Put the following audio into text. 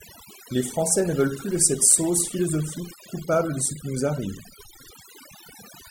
Les Français ne veulent plus de cette sauce philosophique coupable de ce qui nous arrive.